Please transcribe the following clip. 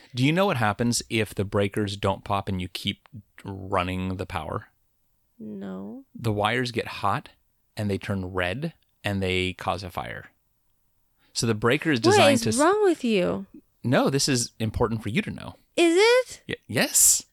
Do you know what happens if the breakers don't pop and you keep running the power? No. The wires get hot and they turn red and they cause a fire. So the breaker is designed what is to. What's wrong with you? No, this is important for you to know. Is it? Y- yes.